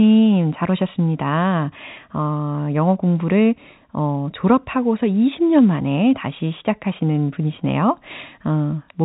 잘 오셨습니다. 어, 영어 공부를 어, 졸업하고서 20년 만에 다시 시작하시는 분이시네요. 어,